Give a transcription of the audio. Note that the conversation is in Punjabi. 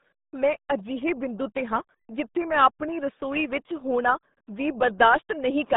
ਮੈਂ ਅਜਿਹੇ ਬਿੰਦੂ 'ਤੇ ਹਾਂ ਜਿੱਥੇ ਮੈਂ ਆਪਣੀ ਰਸੋਈ ਵਿੱਚ ਹੋਣਾ ਵੀ ਬਰਦਾਸ਼ਤ ਨਹੀਂ